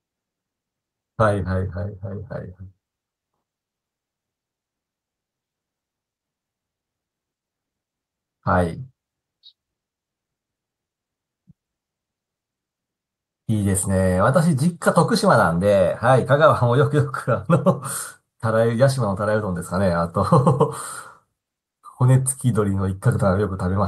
はいはいはいはいはい。はい。いいですね。私、実家徳島なんで、はい、香川もよくよく、あの、たらゆ、屋島のたらいうどんですかね。あと 骨付き鶏の一角とかよく食べま